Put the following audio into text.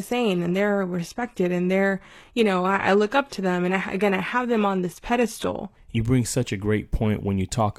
is saying and they're respected and they're, you know, I, I look up to them. And I, again, I have them on this pedestal. You bring such a great point when you talk